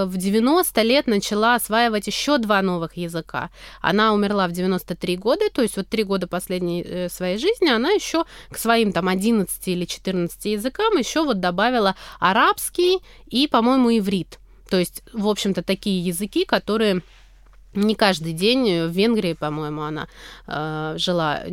в 90 лет начала осваивать еще два новых языка. Она умерла в 93 года, то есть вот три года последней э, своей жизни она еще к своим там 11 11 или 14 языкам, еще вот добавила арабский и, по-моему, иврит. То есть, в общем-то, такие языки, которые не каждый день в Венгрии, по-моему, она э, жила.